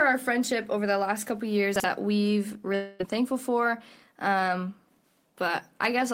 our friendship over the last couple years that we've really thankful for. Um, but I guess